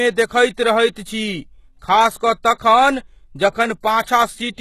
देखैत रहैत छी, खास कऽ तखन जखन पाछाँ सिटी